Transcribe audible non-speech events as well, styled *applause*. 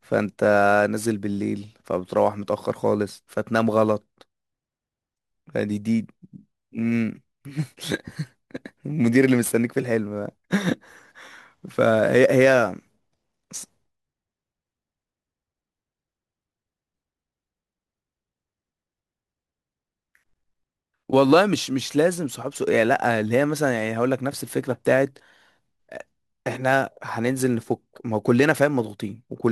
فانت نازل بالليل فبتروح متأخر خالص فتنام غلط فدي دي امم *laughs* المدير اللي مستنيك في الحلم بقى *laughs* فهي هي والله مش مش لازم صحاب سوء يعني لا اللي هي مثلا يعني هقول لك نفس الفكره بتاعت احنا هننزل نفك ما هو كلنا فاهم مضغوطين وكلنا